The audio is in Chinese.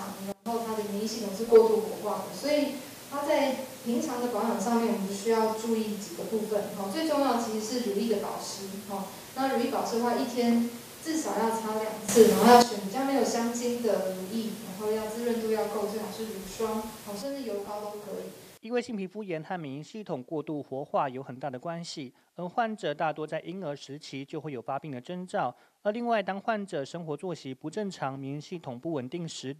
然后它的免疫系统是过度活化的，所以它在平常的保养上面，我们需要注意几个部分。哦，最重要其实是乳液的保湿。哦，那乳液保湿的话，一天。至少要擦两次，然后要选比较没有香精的乳液，然后要滋润度要够，最好是乳霜，好甚至油膏都可以。异为性皮肤炎和免疫系统过度活化有很大的关系，而患者大多在婴儿时期就会有发病的征兆。而另外，当患者生活作息不正常、免疫系统不稳定时